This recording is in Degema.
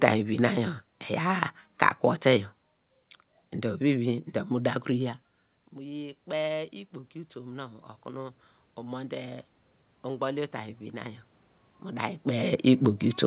vi na yaw eya ka ku wor le yor dor ivi vi dor mu da kuru yia, mu yi kpe ikpoki utom nonw okunu umonde ugbolitainy vi na yaw mu da yi kpe inu ikpoki utom